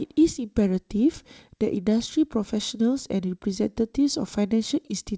IT is imperative that industry professionals and representatives of financial